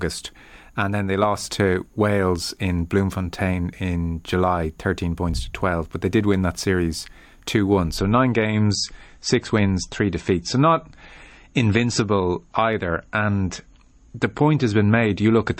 August. And then they lost to Wales in Bloemfontein in July, 13 points to 12. But they did win that series 2 1. So nine games, six wins, three defeats. So not invincible either. And the point has been made. You look at